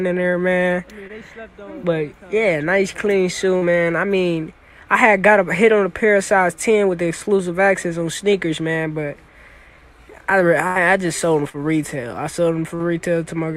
in there, man. but yeah, nice clean shoe, man. I mean, I had got a hit on a pair of size ten with the exclusive access on sneakers, man. But I I, I just sold them for retail. I sold them for retail to my